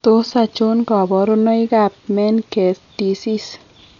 Tos achon kabarunaik ab Menkes disease ?